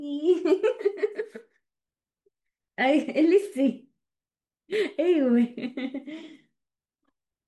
اي لسه ايوه